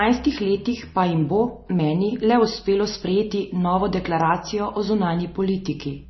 šestnajstih letih pa jim bo, meni, le uspelo sprejeti novo deklaracijo o zunanji politiki.